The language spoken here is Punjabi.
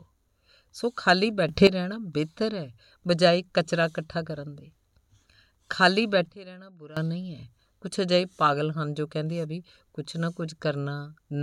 ਸੋ ਖਾਲੀ ਬੈਠੇ ਰਹਿਣਾ ਬਿਹਤਰ ਹੈ ਬਜਾਏ ਕਚਰਾ ਇਕੱਠਾ ਕਰਨ ਦੇ ਖਾਲੀ ਬੈਠੇ ਰਹਿਣਾ ਬੁਰਾ ਨਹੀਂ ਹੈ ਕੁਝ ਅਜਿਹੇ ਪਾਗਲ ਹਨ ਜੋ ਕਹਿੰਦੇ ਆ ਵੀ ਕੁਝ ਨਾ ਕੁਝ ਕਰਨਾ